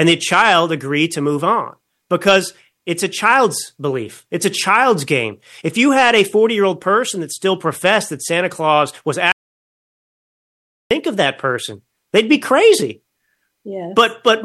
the child agree to move on because it's a child's belief. It's a child's game. If you had a 40 year old person that still professed that Santa Claus was absolutely think of that person? They'd be crazy. Yes. But but